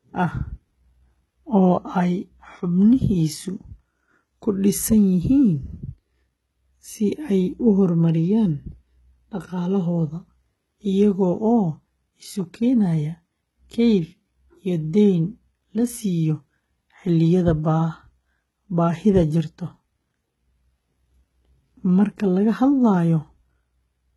ah oo ay xubnihiisu ku midaysan yihiin si ay u horumariyaan dhaqaalahooda iyagoo isu keenaya kayd iyo deyn la siiyo xilliyada baahida jirto. Marka laga hadlayo